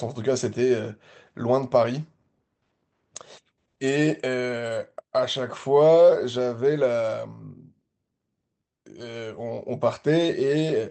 En tout cas, c'était euh, loin de Paris. Et euh, à chaque fois, j'avais la. euh, on, on partait et euh,